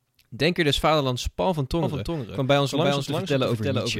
Denker des Vaderlands Paul van Tongeren kwam bij ons langs om te vertellen over Nietzsche.